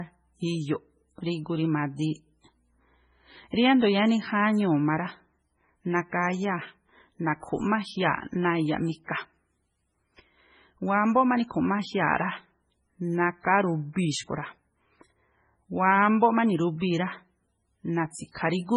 iyo̱ꞌ rígu rimadííꞌ. Riándo̱ yáá nijáñuu̱ má rá, naka áyáa̱, na̱khu̱ꞌmájyaa̱ꞌ náa̱ iyaꞌ mika. Wámbóꞌ má ni̱khu̱ꞌmájyaa̱ꞌ rá, naka áru̱bii̱ xkui̱ rá, wámbóꞌ má ni̱rubii̱ rá, na̱tsikha̱rígú